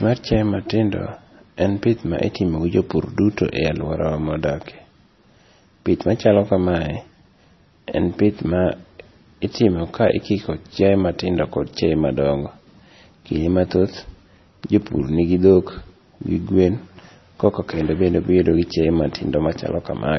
mar chiaye matindo, en pith ma itimo gi jopur duto e aluorawa ma wadakie, pith machalo kamae, en pith ma itimo ka ikiko chiae matindo kod chiaye madongo, kinde mathoth jopur nigi thok , nigi gwen koka kendo obedo gi chiaye matindo machalo kamae